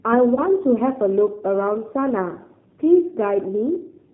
I want to have a look around Sanaa please guide me